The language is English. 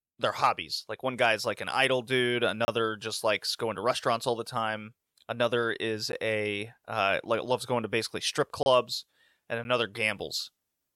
their hobbies. Like one guy's like an idol dude, another just likes going to restaurants all the time, another is a uh, like loves going to basically strip clubs, and another gambles